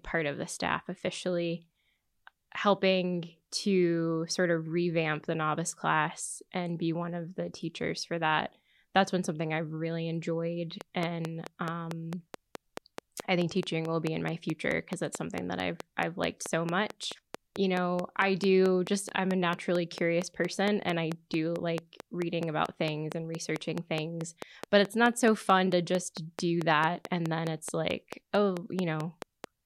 part of the staff officially, helping to sort of revamp the novice class and be one of the teachers for that. That's been something I've really enjoyed. And um, I think teaching will be in my future because it's something that I've I've liked so much. You know, I do just I'm a naturally curious person and I do like reading about things and researching things, but it's not so fun to just do that and then it's like, oh, you know,